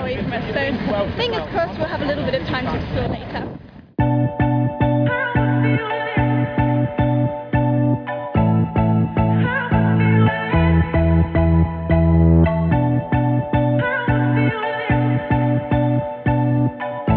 away from us, so fingers crossed we'll have a little bit of time to explore later.